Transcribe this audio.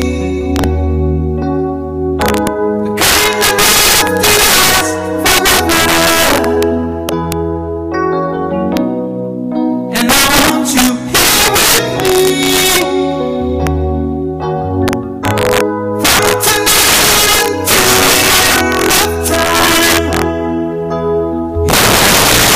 The kind of love to last forever And I want you here with me.